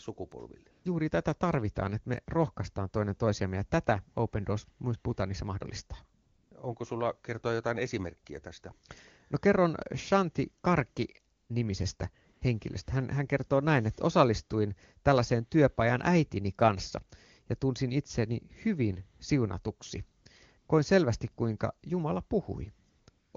sukupolville. Juuri tätä tarvitaan, että me rohkaistaan toinen toisiamme ja tätä Open Doors myös Butanissa mahdollistaa. Onko sulla kertoa jotain esimerkkiä tästä? No kerron Shanti Karkki-nimisestä henkilöstä. Hän, hän kertoo näin, että osallistuin tällaiseen työpajan äitini kanssa ja tunsin itseni hyvin siunatuksi. Koin selvästi, kuinka Jumala puhui.